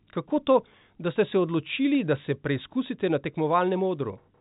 Kako to, da ste se odločili, da se preizkusite na tekmovalnem odru?